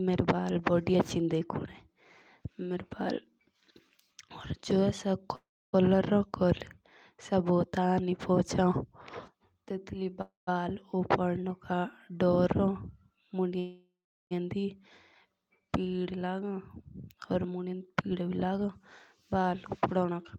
मेरे बॉल बढ़िया दिखोने कि मेरे बॉल इसे चेहयी देखोन पीआर सो जा कलर राहों कोरी सा बैलुनक भुता हानी फुचाओं।